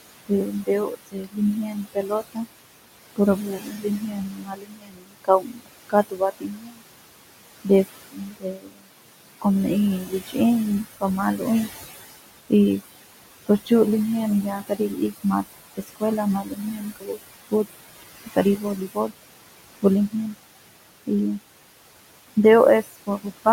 de ndeu se limjien pelota pu rapu limjien ma limjien kaung kauk tuba timjieng de de kua mana'ey lichꞌiñ kua ma lu'uey y pus chu limjien ya karit li'ik ya mat escuela mat limjien kupu fut y kari bolibol kupu limjien y ndeu es kua bupajau